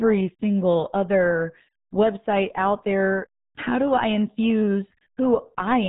every single other website out there. How do I infuse who I